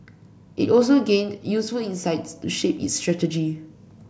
it also gained useful insights to shape its strategy